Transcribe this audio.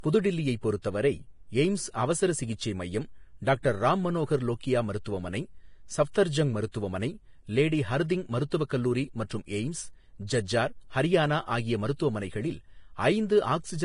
புதுடில்லியை பொருத்தவரை, எய்ம்ஸ் அவசர சிகிச்சை மையம், டாக்டர் ராம் மனோகர் லோகியா மருத்துவமனை, சஃப்தர்ஜங்க் மருத்துவமனை, லேடி ஹர்திங் மருத்துவ கல்லூரி மற்றும் எய்ம்ஸ், ஜஜ்ஜார், ஹரியானா ஆகிய மருத்துவமனைகளில் ஐந்து ஆக்சிஜன்